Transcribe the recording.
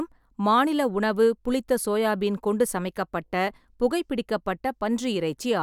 மாநில உணவு புளித்த சோயா பீன் கொண்டு சமைக்கப்பட்ட புகைபிடிக்கப்பட்ட பன்றி இறைச்சி